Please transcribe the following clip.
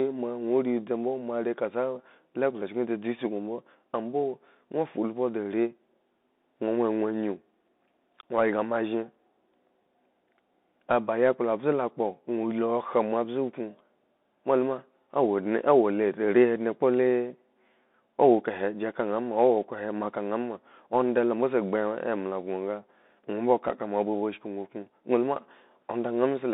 ŋwo ri idzi mbo mare kasa lu expla chki dzedze isi boŋ mbo mbo ambo ŋwo fulubhu dare gno won won any ŋwo yga moa azhen aba yakpla mbze la kpo ŋeo la kha moambze kuŋ moa luma owo dne owlole are kidne kpole owo kahe gi kanhama owo khro hi moa ka nha ma ondaha moa sa gbu emele go nga ŋwo moa nbo ba shiki ŋwo kuŋ ŋwo la onda nha me sa